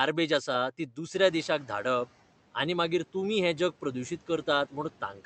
garbage आसा ती दुसऱ्या देशांक धाडप, आनी मागीर तुमी हे जग प्रदूशीत करतात म्हूण तांकांच